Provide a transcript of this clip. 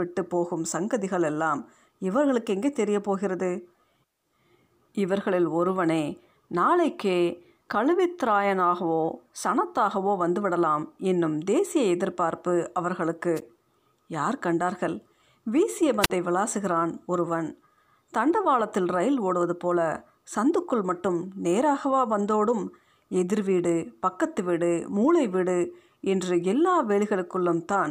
விட்டு போகும் சங்கதிகள் எல்லாம் இவர்களுக்கு எங்கே தெரிய போகிறது இவர்களில் ஒருவனே நாளைக்கே கழுவித்ராயனாகவோ சனத்தாகவோ வந்துவிடலாம் என்னும் தேசிய எதிர்பார்ப்பு அவர்களுக்கு யார் கண்டார்கள் வீசிய பந்தை விளாசுகிறான் ஒருவன் தண்டவாளத்தில் ரயில் ஓடுவது போல சந்துக்குள் மட்டும் நேராகவா வந்தோடும் எதிர் வீடு பக்கத்து வீடு மூளை வீடு என்று எல்லா வேலிகளுக்குள்ளும் தான்